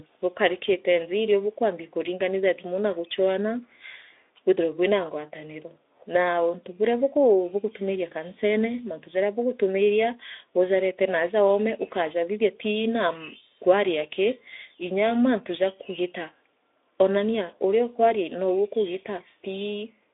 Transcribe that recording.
bukarikite njaa irio bukwenda kuriinganire thimu na guchwaana bwithorwe bwina ngwataniro naa untu buria buku bugutumiiria kanisene mantu jaria buguutumiria bujamite naaja oome bukajathithie tii naa kwariaki nya mantu ja kugiita oonania uriauria ukwama no nou ukugiita tii